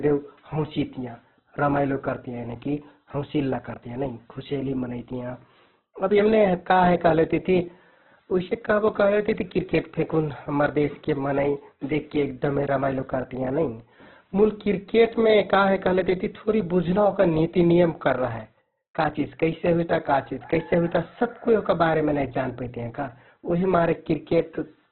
कैहदेउ हौंसितियाँ, रमाइलो करतियाँ यनिकि हौंसिल्ला करतियाँ नै, खुसयाली मनैतियाँ । अब यम्‍ने का है कहलेतिति उइसेक कहबो कहलेतिति क्रिक्रेट फेकुन हम्मर देशके मनैं देखके एगदमे रमाइलो करतियाँ नै मुल क्रिकेटमे काहे कहलेतिति थोरि बुझना ओहका निति, नियम कररा हे । का चिझ कैसे हुइता, का चिझ कैसे हुइता, सबकुइ ओहका बारेमे नाइ जान पैतियाँ का । उहिमारे क्रिकेट